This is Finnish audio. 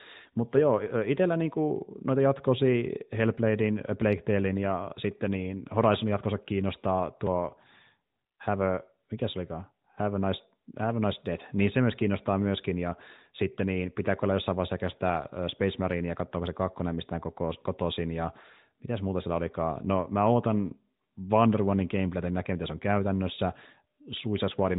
Mutta joo, itsellä niinku noita jatkosi Hellbladein, Plague Talein ja sitten niin Horizon jatkossa kiinnostaa tuo Have a, mikä se olikaan? Have a nice Have a nice death, niin se myös kiinnostaa myöskin, ja sitten niin pitääkö olla jossain vaiheessa käsittää Space Marine, ja katsoako se kakkonen mistään koko, kotoisin, ja mitäs muuta siellä olikaan. No mä ootan Wonder woman gameplaytä, niin näkee mitä se on käytännössä, Suicide Squad